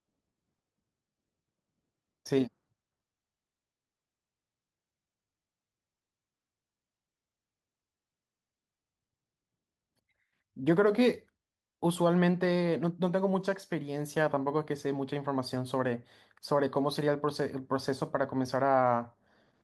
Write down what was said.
sí, Yo creo que usualmente no, no tengo mucha experiencia, tampoco es que sé mucha información sobre, sobre cómo sería el, proce- el proceso para comenzar a,